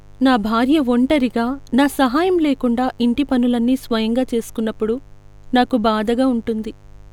నా భార్య ఒంటరిగా నా సహాయం లేకుండా ఇంటి పనులన్నీ స్వయంగా చేసుకున్నప్పుడు నాకు బాధగా ఉంటుంది.